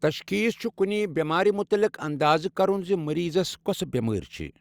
تَشخیٖص چھُ کُنہِ بؠمارِ مُتعلِق انٛدازٕ کرن زِمٔریٖضَس کۄسہٕ بؠمٲرۍ چھےٚ